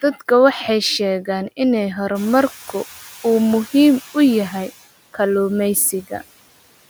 Dadku waxay sheegaan in horumarku uu muhiim u yahay kalluumeysiga.